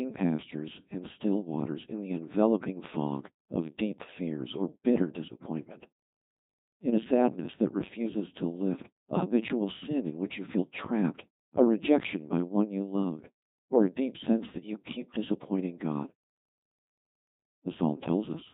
pastures and still waters in the enveloping fog of deep fears or bitter disappointment? in a sadness that refuses to lift, a habitual sin in which you feel trapped, a rejection by one you loved, or a deep sense that you keep disappointing God. The psalm tells us,